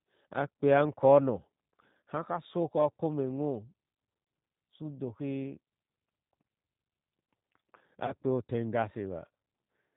a kpeea nkono haka shoko a kome ŋpo su doki kpohn tengashe ba